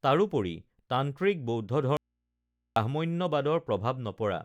তাৰো পৰি তান্ত্ৰিক বৌদ্ধধৰ্মই ব্ৰাহ্ম্যণ্যবাদৰ প্ৰভাব নপৰা